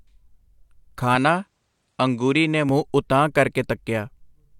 ਖਾਨਾ ?” ਅੰਗੂਰੀ ਨੇ ਮੂੰਹ ਉਤਾਂਹ ਕਰ ਕੇ ਤੱਕਿਆ.